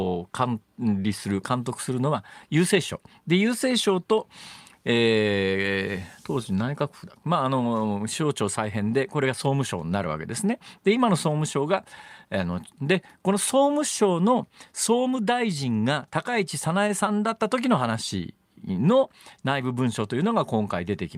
こう管理する、監督するのは郵政省。で、郵政省と、えー、当時内閣府だ。まあ、あの、省庁再編で、これが総務省になるわけですね。で、今の総務省が、あの、で、この総務省の総務大臣が高市早苗さんだった時の話の内部文書というのが今回出てき